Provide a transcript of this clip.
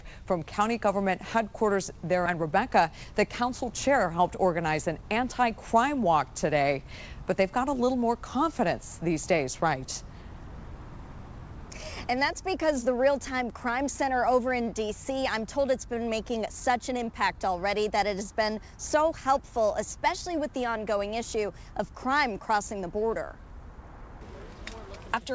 from county government headquarters there And Rebecca, the council chair helped organize an anti-crime walk today. But they've got a little more confidence these days, right? And that's because the Real Time Crime Center over in D.C., I'm told it's been making such an impact already that it has been so helpful, especially with the ongoing issue of crime crossing the border. After